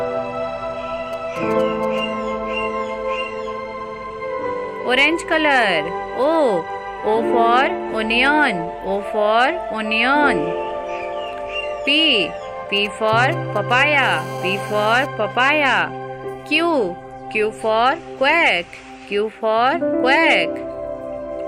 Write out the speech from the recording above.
orange color o o for onion o for onion p p for papaya p for papaya q q for quack q for quack